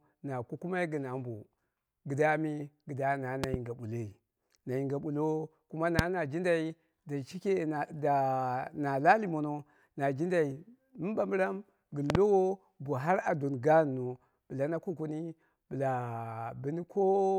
na kukumai gɨn ambo kɨdda mɨ, kɨdda na na yinge ɓulloi, na yinge ɓullo kuma na na jindai da shike naw, la ali mono na jindai mɨɓamɓɨram gɨn lowo bo har a donni gaano bɨla na kukuni ɓɨla bɨni ko